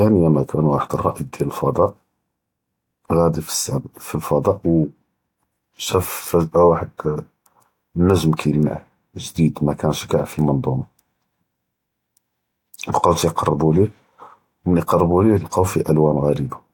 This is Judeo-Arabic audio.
כאן יא מקאן וחד אלראיד דיאל אלפדאא, ראדי פי סמא פי אלפדאא ו שף פמה וחד אלנ’ג’ם כילמע חדיד מאכאנש קואע פי אלמנזומה, בקאו תיקרבו ליה, ו מן קרבו ליה לקאו פיה אלואן עריבה,